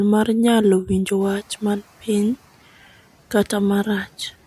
mar nyalo winjo wach man piny kata marach.